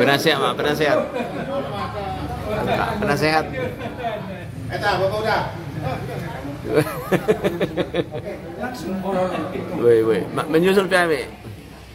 Penasehat, Mak, penasehat. Enggak, penasehat. Eta, Bapak udah. Woi, woi, menyusul PAMI. Eh,